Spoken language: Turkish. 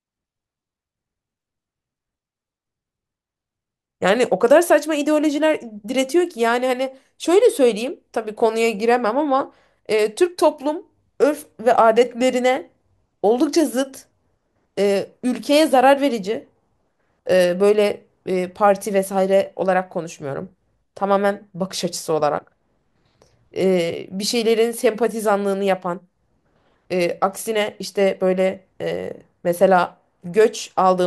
Yani o kadar saçma ideolojiler diretiyor ki yani hani şöyle söyleyeyim. Tabii konuya giremem ama e, Türk toplum örf ve adetlerine oldukça zıt, e, ülkeye zarar verici e, böyle e, parti vesaire olarak konuşmuyorum. Tamamen bakış açısı olarak. E, bir şeylerin sempatizanlığını yapan E, aksine işte böyle e, mesela göç